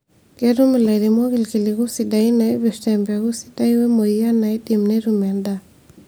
Ketum lairemok irkiliku sidain oipirta empeku sidai oo emoyian naidim netum endaa